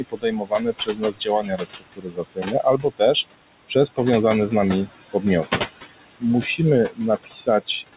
podejmowane przez nas działania restrukturyzacyjne, albo też przez powiązane z nami podmioty. Musimy napisać